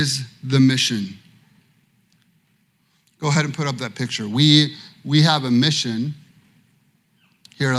is the mission. Go ahead and put up that picture. We, we have a mission here at